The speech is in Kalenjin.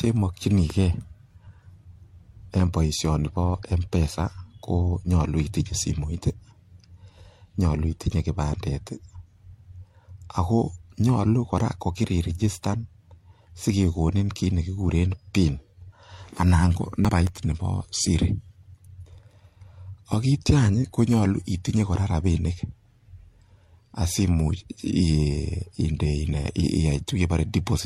che mokchinikei eng boisioni bo m-pesa ko nyolu itinye simoit ii, nyolu itinye kipandet ii, ako nyolu kora ko kiri irigistan si kekonin kiit ne kikure pin anan ko nambait nebo siri, ak ityo any ii konyolu itinye kora rabiinik asi imuch inde in ee iya tuguk che kibore deposit